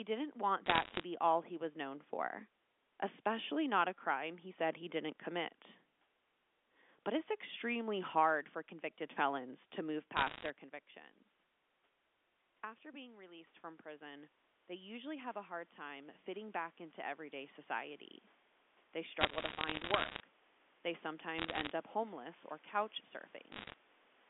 didn't want that to be all he was known for, especially not a crime he said he didn't commit. But it's extremely hard for convicted felons to move past their convictions. After being released from prison, they usually have a hard time fitting back into everyday society. They struggle to find work. They sometimes end up homeless or couch surfing.